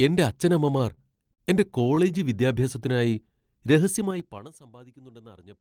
എന്റെ അച്ഛനമ്മമാർ എന്റെ കോളേജ് വിദ്യാഭ്യാസത്തിനായി രഹസ്യമായി പണം സമ്പാദിക്കുന്നുണ്ടെന്ന് അറിഞ്ഞപ്പോൾ